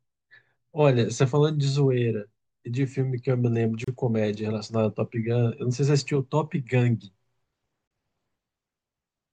Olha, você falando de zoeira e de filme que eu me lembro de comédia relacionado ao Top Gun, eu não sei se você assistiu Top Gang.